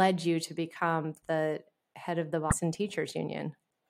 led you to become the head of the boston teachers union